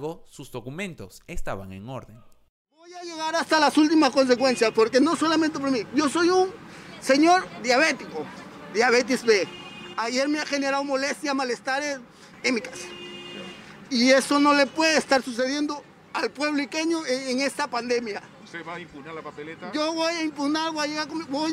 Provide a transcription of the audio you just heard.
sus documentos estaban en orden. Voy a llegar hasta las últimas consecuencias, porque no solamente por mí, yo soy un señor diabético, diabetes B. Ayer me ha generado molestia, malestares en mi casa. Y eso no le puede estar sucediendo al pueblo iqueño en esta pandemia. ¿Usted va a impugnar la papeleta? Yo voy a impugnar, voy a, voy